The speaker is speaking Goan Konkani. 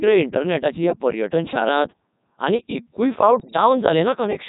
रे इंटरनॅटाची ह्या पर्यटन शारांत, आनी एक्कूय फावट डावन जालें ना कनॅक्शन!